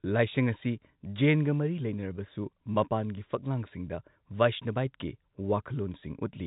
ꯂꯥꯏꯁꯪ ꯑꯁꯤ ꯖꯩꯟꯒ ꯃꯔꯤ ꯂꯩꯅꯔꯕꯁꯨ ꯃꯄꯥꯟꯒꯤ ꯐꯛꯂꯥꯡꯁꯤꯡꯗ ꯚꯩꯁꯅꯚꯥꯢꯠꯀꯤ ꯋꯥꯈꯜꯂꯣꯟꯁꯤꯡ ꯎꯠꯂꯤ꯫